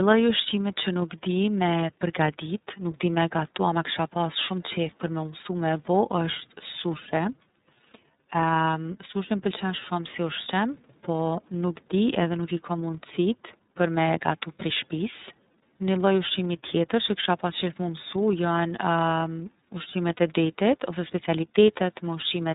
lloj ushqimi që nuk di me përgadit, nuk di me gatu, osht sushi. Sushi m’pëlqen shumë si ushqim po nuk di edhe nuk i kom mundësitë me gatu prej shpisë. Ni lloj ushqimi tjetër që kisha pas qef mu msu jon ushqimet e detit ose specialitetet me ushqime